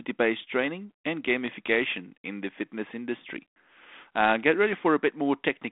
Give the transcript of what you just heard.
based training, and gamification in the fitness industry. Uh, get ready for a bit more technical